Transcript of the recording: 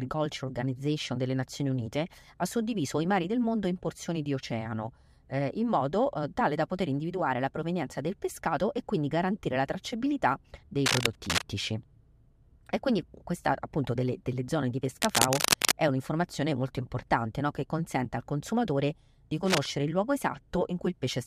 Agriculture Organization delle Nazioni Unite, ha suddiviso i mari del mondo in porzioni di oceano, eh, in modo eh, tale da poter individuare la provenienza del pescato e quindi garantire la tracciabilità dei prodotti ittici. E quindi questa appunto delle, delle zone di pesca FAO è un'informazione molto importante no? che consente al consumatore di conoscere il luogo esatto in cui il pesce è